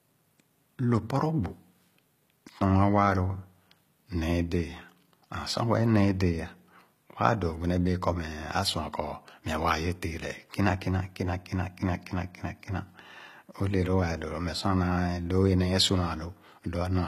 Lo pɔrɔ gbo tɔɔn a'waa lõõ, neh ye dèè and sor waa neh dèè ã, waa dõõ gbene be͂e͂ kɔ meh a'sua kɔ meh waa ye le͂e͂ra e͂. Kina kura, kina kina, kina, kina, kina, kina; o'le lo͂o͂ do͂o͂ wo͂ mmeh sor a'nae, lo͂o͂ ye nae su na lo͂o͂, lo'a naa